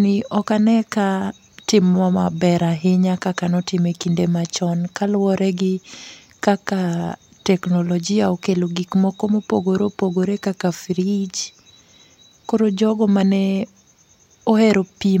ok ane ka timo maber ahinya kaka notimo e kinde machon kaluwore gi kaka teknolojia okelo gikmoko mopogore opogore kaka fridge. Koro jogo mane ohero pi